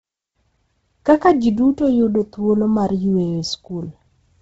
Kaka ji duto yudo thuolo mar yweyo e skul.